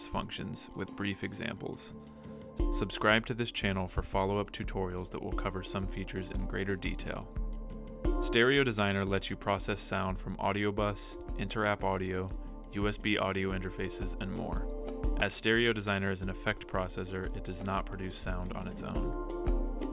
functions with brief examples. Subscribe to this channel for follow-up tutorials that will cover some features in greater detail. Stereo Designer lets you process sound from Audiobus, inter-app audio, USB audio interfaces, and more. As Stereo Designer is an effect processor, it does not produce sound on its own.